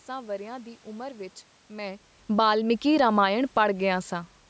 ਵਰ੍ਹਿਆਂ ਦੀ ਉਮਰ ਵਿਚ ਮੈਂ ਬਾਲਮੀਕੀ ਰਾਮਾਇਣ ਪੜ੍ਹ ਗਿਆ ਸਾਂ.